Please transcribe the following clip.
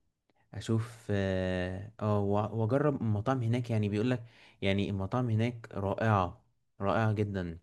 اشوف اه آه، وأ- واجرب المطاعم هناك يعني بيقولك يعني المطاعم هناك رائعة رائعة جدا